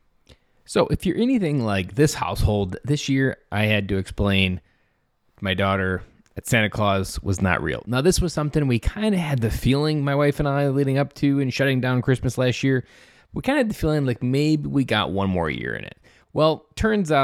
So, if you're anything like this household, this year I had to explain to my daughter that Santa Claus was not real. Now, this was something we kind of had the feeling, my wife and I, leading up to and shutting down Christmas last year. We kind of had the feeling like maybe we got one more year in it. Well, turns